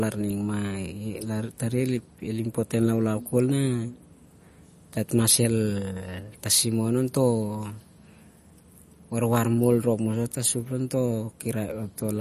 larning. mah tari i- ngangten on nah dat el mas tasim ontoh warwar mol rhop moso tasup ontoh lakman